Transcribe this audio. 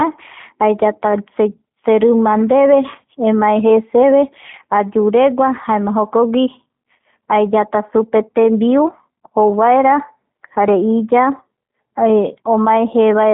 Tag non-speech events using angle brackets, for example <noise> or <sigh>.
aeyata <hesitation> serimba ndeve emae je seveayuregua jaema jokogui aeyata supe tembiu jouvaera jareiya omae je